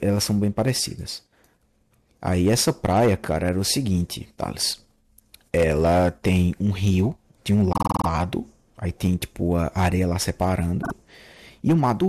elas são bem parecidas. Aí essa praia, cara, era o seguinte, Thales. Ela tem um rio de um lado, aí tem tipo a areia lá separando, e o mar do